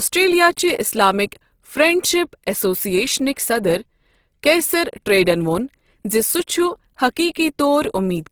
Australia چِہ Islamic friendship ایسوسی ایشنٕکۍ صدر کیسر ٹریڈَن ووٚن زِ سُہ چھُ حقیٖقی طور امید